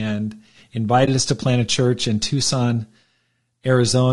and invited us to plant a church in Tucson, Arizona,